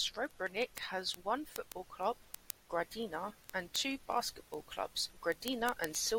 Srebrenik has one football club, Gradina, and two basketball clubs, Gradina and Silver